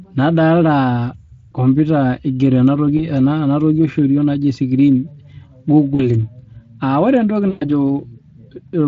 nkompitani egira ena toki yooriog naaji screen google ore entoki najo